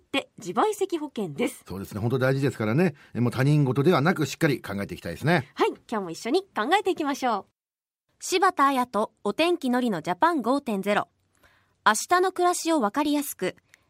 て自賠責保険ですそうですね本当大事ですからねもう他人事ではなくしっかり考えていきたいですねはい今日も一緒に考えていきましょう柴田彩とお天気のりのジャパン5.0明日の暮らしをわかりやすく